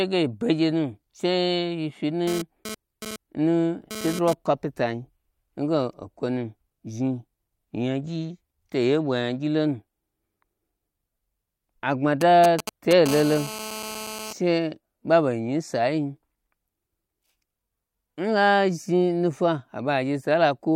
ge begeyne nu she yi siji nu n federal capita nyi nge okwo nu zhni, nyagyi to ye’ ɓwa nya gyi lonu agbmada te lolon she ɓaɓei nyi n sai nyin n ha zhni nufwa ha be hagye zala kwu